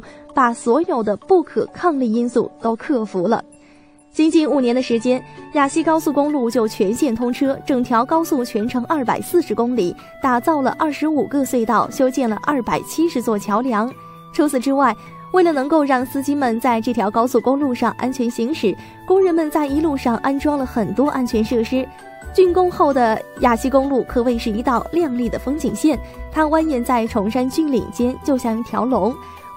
把所有的不可抗力因素都克服了。仅仅五年的时间，雅西高速公路就全线通车。整条高速全程二百四十公里，打造了二十五个隧道，修建了二百七十座桥梁。除此之外，为了能够让司机们在这条高速公路上安全行驶，工人们在一路上安装了很多安全设施。竣工后的雅西公路可谓是一道亮丽的风景线，它蜿蜒在崇山峻岭间，就像一条龙。